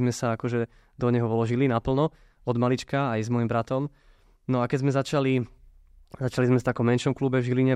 sme sa akože do neho vložili naplno od malička aj s môjim bratom. No a keď sme začali, začali sme s takom menšom klube v Žiline,